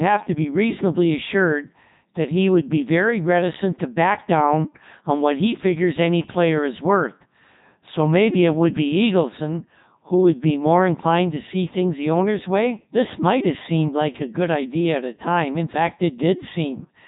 have to be reasonably assured that he would be very reticent to back down on what he figures any player is worth. So maybe it would be Eagleson who would be more inclined to see things the owner's way. This might have seemed like a good idea at a time. In fact, it did seem